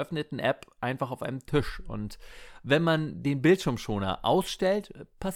geöffneten App einfach auf einem Tisch. Und wenn man den Bildschirmschoner ausstellt,